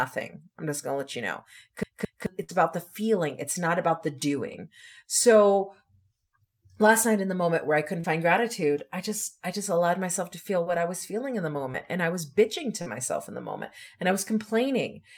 nothing. I'm just going to let you know because it's about the feeling. It's not about the doing. So last night in the moment where I couldn't find gratitude, I just, I just allowed myself to feel what I was feeling in the moment. And I was bitching to myself in the moment and I was complaining